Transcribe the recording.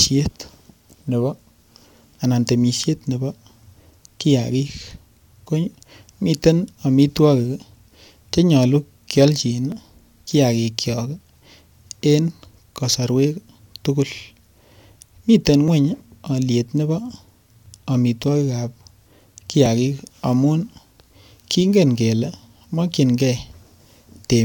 nebo anan temisheet nebo kiagiik ko miten omitwogik chenyolu kyolchiin iih kiagiik kyook en kosorweek tugul, miten ngweny olyeet nebo omitwogik ab kiagiik amuun kingen kele mokyingee